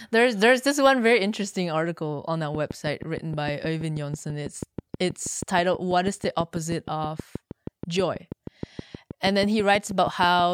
There's there's this one very interesting article on our website written by Øyvind Jonsson. It's it's titled "What is the opposite of joy?" And then he writes about how